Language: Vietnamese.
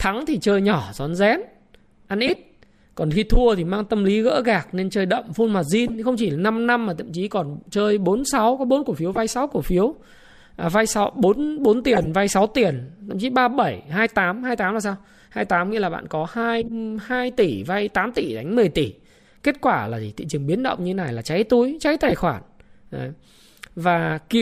thắng thì chơi nhỏ rón rén ăn ít còn khi thua thì mang tâm lý gỡ gạc nên chơi đậm full margin không chỉ là 5 năm mà thậm chí còn chơi 4 6 có 4 cổ phiếu vay 6 cổ phiếu à, vay 6 4 4 tiền vay 6 tiền thậm chí 37 28 28 là sao 28 nghĩa là bạn có 2 2 tỷ vay 8 tỷ đánh 10 tỷ kết quả là gì thị trường biến động như này là cháy túi cháy tài khoản Đấy. và